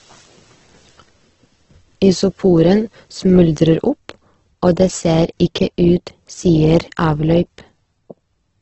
Isoporen smuldrer opp, og det ser ikke ut, sier Avløyp.